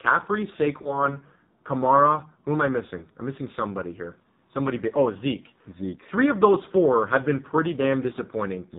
McCaffrey, Saquon, Kamara, who am I missing? I'm missing somebody here. Somebody Oh, Zeke. Zeke. Three of those four have been pretty damn disappointing.